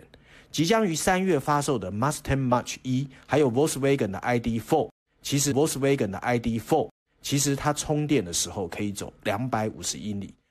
即将于三月发售的 Mustang Mach 一，还有 Volkswagen 的 ID Four。其实它充电的时候可以走两百五十英里，